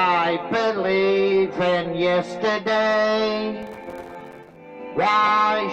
I believe in yesterday. Why